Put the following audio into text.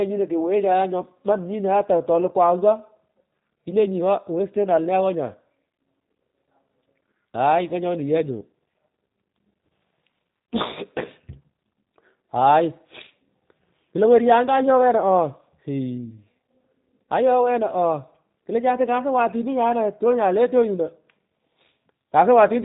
nyoman nyini ata toluku ogho ilenyi oo westenan lo ne agho nya ngalan pich aay nganyoni yee nyu kral aay kusut tunyon klo werianga ayo wena ii ayo wena ooh klo chi atukasuwan tini nyana tyonya le tyonyan le tyoniyo kasuwan tini